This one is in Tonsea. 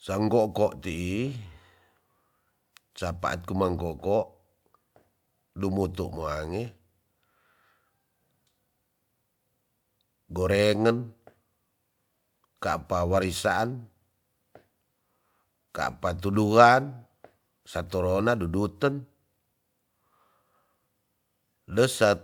Sang koko tii capat kumang koko dumutu mo ange gorengen kapa warisaan kapa tuduan sa torona duduten de desa